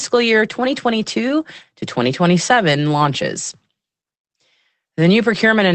fiscal year 2022 to 2027 launches. The new procurement